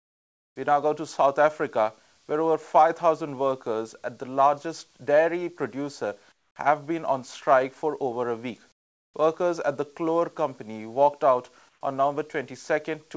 We now go to South Africa, where over 5,000 workers at the largest dairy producer have been on strike for over a week. Workers at the Clover company walked out on November 22nd to